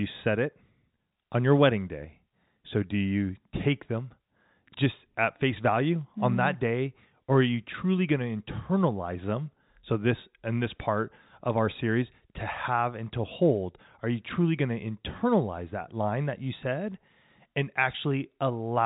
said it on your wedding day. So do you take them just at face value mm-hmm. on that day, or are you truly going to internalize them? So this and this part of our series to have and to hold, are you truly going to internalize that line that you said and actually allow